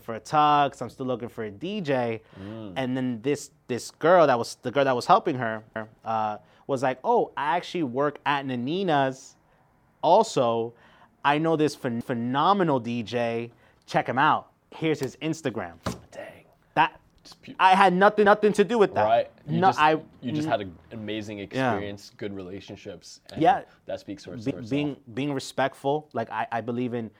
for a tux. I'm still looking for a DJ." Mm. And then this this girl that was the girl that was helping her uh, was like, "Oh, I actually work at Nanina's. Also, I know this phenomenal DJ. Check him out. Here's his Instagram." I had nothing to do with that. Right. You no, just, I. You just had an amazing experience, yeah. good relationships. yeah. That speaks for itself. Being being respectful, like I, I believe in.